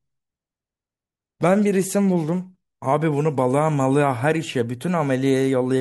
Ben bir isim buldum. Abi bunu balığa malığa her işe bütün ameliyeye